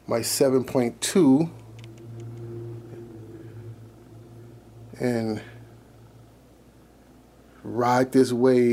my 7.2 and ride this wave